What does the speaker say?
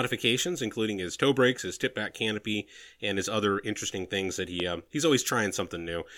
modifications, including his toe brakes, his tip back canopy, and his other interesting things that he uh, he's always trying something new.